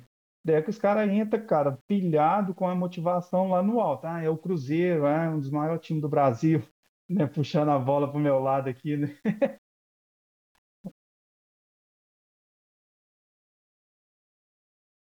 Daí é que os caras entram, cara, pilhado com a motivação lá no alto. Ah, é o Cruzeiro, ah, é um dos maiores times do Brasil, né, puxando a bola pro meu lado aqui, né?